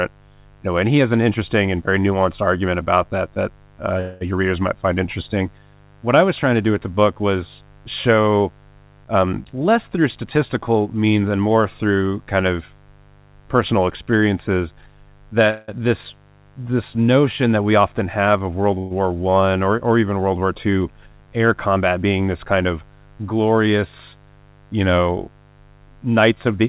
You know, and he has an interesting and very nuanced argument about that that uh, your readers might find interesting. What I was trying to do with the book was show um, less through statistical means and more through kind of personal experiences that this this notion that we often have of World War One or or even World War Two air combat being this kind of glorious, you know, knights of the